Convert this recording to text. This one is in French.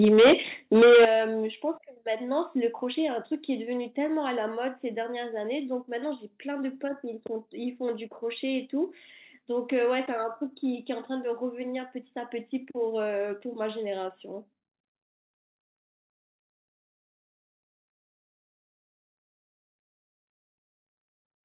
guillemets. Mais euh, je pense que maintenant, c'est le crochet est un truc qui est devenu tellement à la mode ces dernières années. Donc maintenant, j'ai plein de potes, ils font, ils font du crochet et tout. Donc euh, ouais, c'est un truc qui, qui est en train de revenir petit à petit pour, euh, pour ma génération.